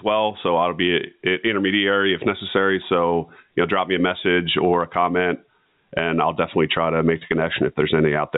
well. So I'll be an intermediary if necessary. So you know, drop me a message or a comment, and I'll definitely try to make the connection if there's any out